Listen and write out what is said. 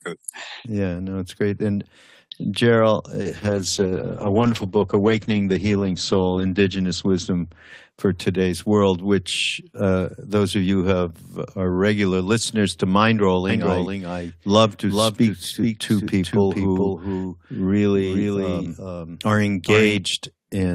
Yeah, no, it's great. And Geral uh, has a, a wonderful book, Awakening the Healing Soul Indigenous Wisdom for Today's World, which uh, those of you who have, uh, are regular listeners to Mindrolling, I love to speak to, to people who really um, are engaged in